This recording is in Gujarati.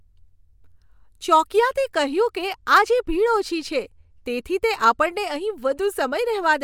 ચોકિયાતે કહ્યું કે આજે ભીડ ઓછી છે. તેથી તે આપણને અહીં વધુ સમય રહેવા